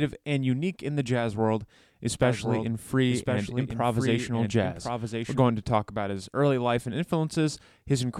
and unique in the jazz world, especially in free and improvisational jazz. We're going to talk about his early life and influences, his